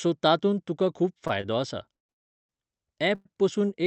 So तातूंत तुका खूब फायदो आसा. एप पसून